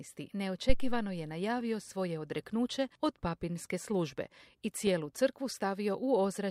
neočekivano je najavio svoje odreknuće od papinske službe i cijelu crkvu stavio u ozračje